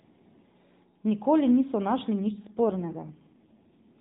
Nikoli niso našli nič spornega.